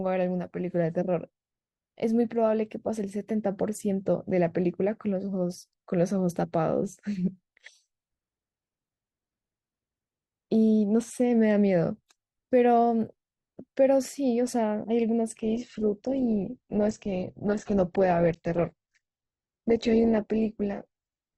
a ver alguna película de terror, es muy probable que pase el 70% de la película con los ojos, con los ojos tapados. Y no sé, me da miedo. Pero, pero sí, o sea, hay algunas que disfruto y no es que, no es que no pueda haber terror. De hecho, hay una película